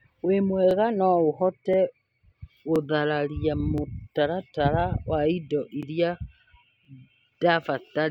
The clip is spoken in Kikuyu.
Wĩmwega, no ũhote gũtharia mũtaratara wa indo iria ndabatarire